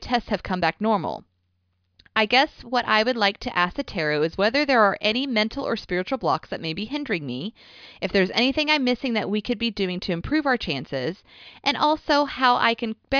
tests have come back normal. I guess what I would like to ask the tarot is whether there are any mental or spiritual blocks that may be hindering me, if there's anything I'm missing that we could be doing to improve our chances, and also how I can